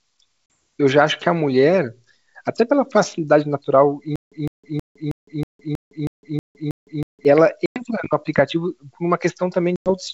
eu já acho que a mulher, até pela facilidade natural, ela entra no aplicativo por uma questão também